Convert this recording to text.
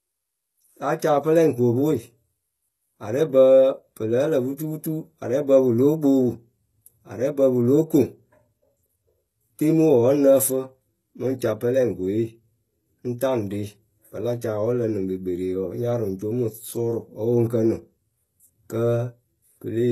Láa ca apɨlɛŋkopǝ we. arɛɛbǝǝ pɨ lǝ́ǝ lǝ putuputu arɛɛbǝ pɨ lóo kpoopu, arɛɛbǝ pɨ lóo koŋ Temuwǝ wǝ́ ŋ nǝ́ǝ fɨ mɨ ŋ ca pɨlɛŋkoye ŋ ta ŋ re vǝ́ la ca wǝ́ wɨ lǝ nɨŋ kpekperee wǝǝ ŋ nyarɨ ŋ co ŋ mɨ sʊʊrʊ ǝ wɨ ŋ kǝ nɨŋ Kǝ́ pɨ lée